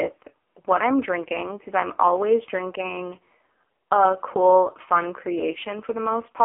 what I'm drinking because I'm always drinking a cool, fun creation for the most